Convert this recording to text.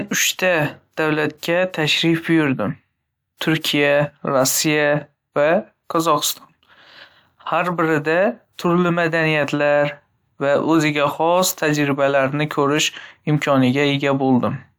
uch ta davlatga tashrif buyurdim. Turkiya, Rossiya va Qozog‘iston. Har birida turli madaniyatlar va o‘ziga xos tajribalarni ko‘rish imkoniga ega bo‘ldim.